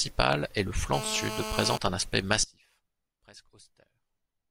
principale et le flanc sud présentent un aspect massif,